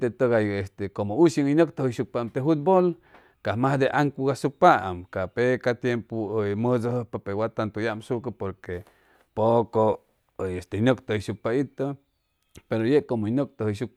togar como ushing bj noctoyor-shucpa te jutbol ca mas de angucashucpaam ca peca tiempo di modujopa pe wa tangtu gj amsucte por que pucu bj noctoyor-shucpa lto pero jec como bj noctoyor-shucpaam